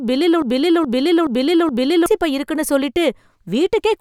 பில்லில் அரிசி பை இருக்குனு சொல்லிட்டு, வீட்டுக்கே